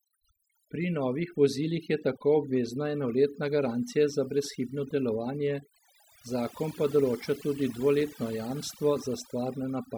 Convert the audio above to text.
Pri novih vozilih je tako obvezna enoletna garancija za brezhibno delovanje, zakon pa določa tudi dvoletno jamstvo za stvarne